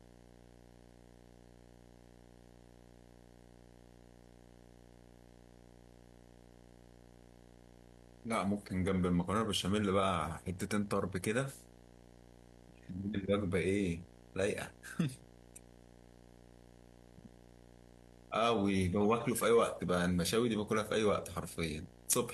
لا ممكن جنب المكرونه بشاميل بقى حتتين طرب كده الوجبه ايه لايقه اه وباكله في اي وقت بقى المشاوي دي باكلها في اي وقت حرفيا صبح